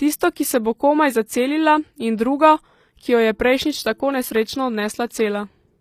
Tisto, ki se bo komaj zacelila, in drugo, ki jo je prejšnjič tako nesrečno odnesla cela.